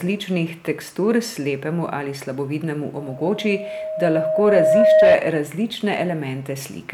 različnih tekstur slepemu ali slabovidnemu omogoči, da lahko razišče različne elemente slike.